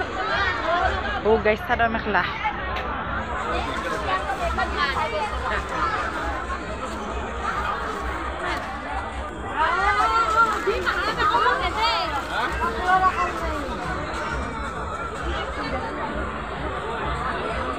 অ' guys chador mekhela